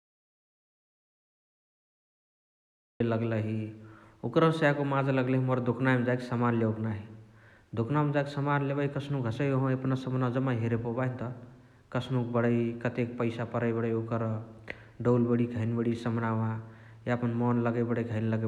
लगलही । ओकरहुसे याको माजा लगलही दोकनवमा जाके सामान लेवेके नाही । दोकनवमा जाके सामान लेबही कस्नुक हसइ ओहवा एपना जम्मा समनावा हेरे पौबाहिनत । कस्नुक बणइ कतेक पैसा परइ बणइ ओकर । डौल बणियकी हैन बणिय समनावा यापन मन लगइ बणइकी हैन लगइ